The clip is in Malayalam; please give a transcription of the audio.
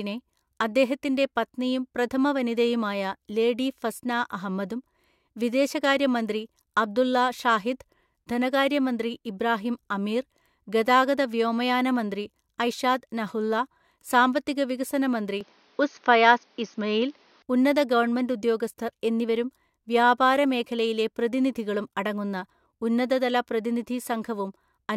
അദ്ദേഹത്തിന്റെ പത്നിയും പ്രഥമ വനിതയുമായ ലേഡി ഫസ്ന അഹമ്മദും വിദേശകാര്യ മന്ത്രി അബ്ദുള്ള ഷാഹിദ്, ധനകാര്യമന്ത്രി ഇബ്രാഹിം അമീര്‍, ഗതാഗത വ്യോമയാന മന്ത്രി ഐഷാദ് നഹുള്ള സാമ്പത്തിക വികസന മന്ത്രി ഉസ് ഫയാസ് ഇസ്മേയില്‍, ഉന്നത ഗവണ്മെന്റ് ഉദ്യോഗസ്ഥര്‍ എന്നിവരും വ്യാപാരമേഖലയിലെ പ്രതിനിധികളും അടങ്ങുന്ന ഉന്നതതല പ്രതിനിധി സംഘവും